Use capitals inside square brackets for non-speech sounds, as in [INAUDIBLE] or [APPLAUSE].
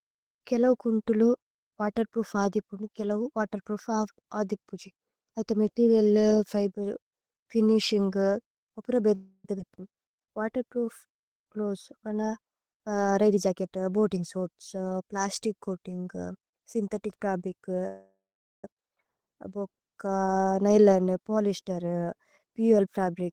കേലൌ കുന്തുലു വതേര്പ്രൂഫ് ആദിപുനു കേലൌ വതേര്പ്രൂഫ്। ആദിപുജി ഐഥ മതേരിഅലു, ഫിബേരു, ഫിനിശിന്ഗു, ഉപുര। ബേഥ ബേഥേപുനു waterproof clothes ഉപന। [HESITATION] രൈരി jacket boating shorts plastic coating. Synthetic fabric, ബോച്ച, ന്യ്ലോനു, പോല്യേസ്തേരു, പോല്। ഫബ്രിചു